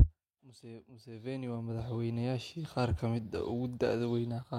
Museveni waa madaxweynayaashii qaar ka mid ah ee ugu da'da weyn